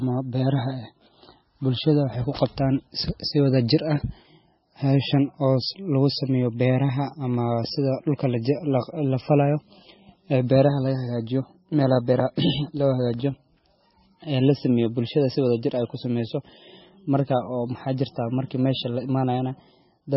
ama bere ha ah bulshada waxay u qabtaan si waddajir ah. hawshan lagu samayo beeraha ama dhulka la jeed la falayo. Beraha laga gaajiyo meela beera loo gaajiyo ee la samayo bulshada si waddajir ay ku sameyso marka oo maxaajirta markii may shalay maana ayna